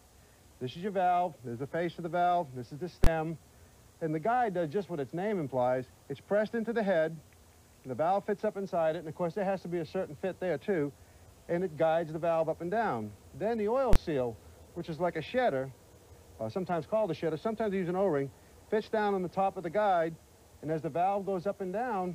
This is your valve, there's the face of the valve, this is the stem, and the guide does just what its name implies. It's pressed into the head, the valve fits up inside it, and of course there has to be a certain fit there too, and it guides the valve up and down. Then the oil seal, which is like a shedder, or sometimes called a shedder, sometimes they use an O-ring, fits down on the top of the guide, and as the valve goes up and down,